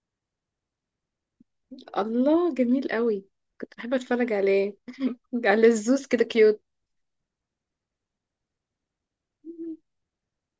الله جميل قوي كنت بحب اتفرج عليه على الزوز كده كيوت